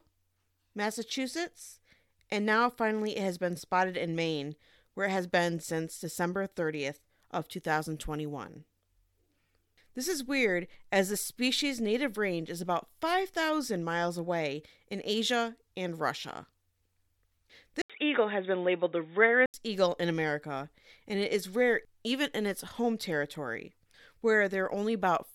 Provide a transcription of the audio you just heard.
Massachusetts, and now finally it has been spotted in Maine, where it has been since December 30th of 2021. This is weird as the species' native range is about 5,000 miles away in Asia and Russia. This eagle has been labeled the rarest eagle in America, and it is rare even in its home territory, where there are only about